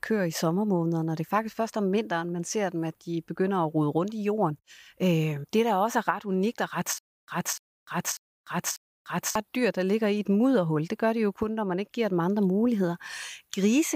køer i sommermånederne, og det er faktisk først om vinteren, man ser dem, at de begynder at rode rundt i jorden. Øh, det, der også er ret unikt og ret et dyr, der ligger i et mudderhul. Det gør de jo kun, når man ikke giver dem andre muligheder grise